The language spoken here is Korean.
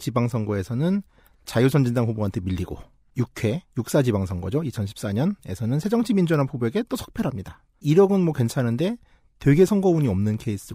지방선거에서는 자유선진당 후보한테 밀리고 6회 육사 지방선거죠. 2014년에서는 새정치민주연합 후보에게 또 석패랍니다. 1억은뭐 괜찮은데 되게 선거운이 없는 케이스로